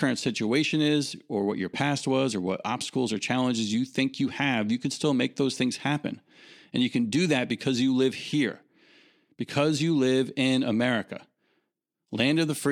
current situation is or what your past was or what obstacles or challenges you think you have, you can still make those things happen. And you can do that because you live here, because you live in America, land of the